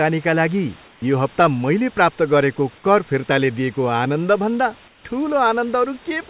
भुक्तानीका लागि यो हप्ता मैले प्राप्त गरेको कर फिर्ताले दिएको आनन्दभन्दा ठुलो आनन्द अरू के